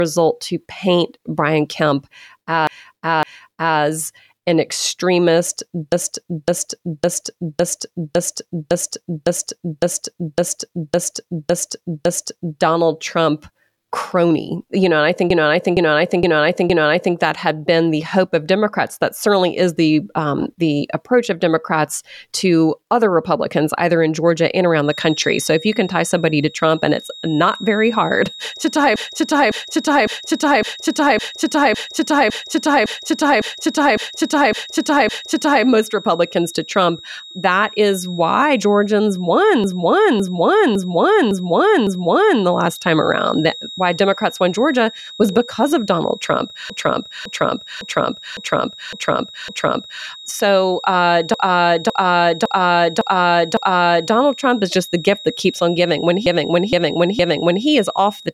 result to paint Brian Kemp as an extremist Donald Trump crony. You know, and I think that had been the hope of Democrats. That certainly is the um, the approach of Democrats to other Republicans, either in Georgia and around the country. So if you can tie somebody to Trump, and it's not very hard to tie most Republicans to Trump, that is why Georgians won the last time around. That, why Democrats won Georgia was because of Donald Trump. So uh, Donald Trump is just the gift that keeps on giving. When he is off the